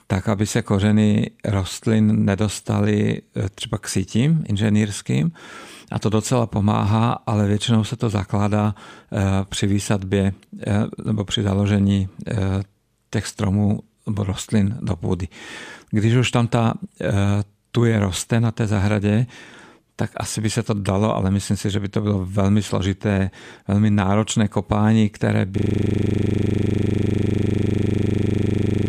tak, aby se kořeny rostlin nedostaly eh, třeba k sítím inženýrským. A to docela pomáhá, ale většinou se to zakládá při výsadbě nebo při založení těch stromů nebo rostlin do půdy. Když už tam ta tu je roste na té zahradě, tak asi by se to dalo, ale myslím si, že by to bylo velmi složité, velmi náročné kopání, které by výsledku,